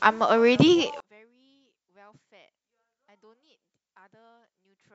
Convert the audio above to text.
I'm already very well fed I don't need other nutrients